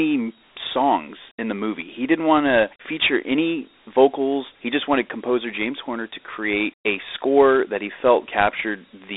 any songs in the movie. He didn't want to feature any vocals. He just wanted composer James Horner to create a score that he felt captured